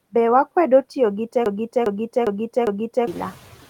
Be wakwedo tiyo gi teko obila?